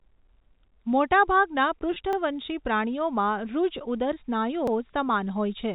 મોટા ભાગના પૃષ્ઠવંશી પ્રાણીઓમાં ઋજ ઉદર સ્નાયુઓ સમાન હોય છે.